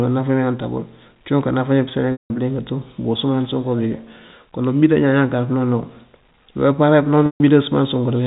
aná náfánir bañaan untabul, cúunk kanáfánir senegal bëliyëŋ tú, bí usëman sonko bíkí. Kon ubida ñaan, ñaan káaţ pënoonţëna wul. Wí bá paráar wí pënoonţëna ubida usëman sonko á bañaan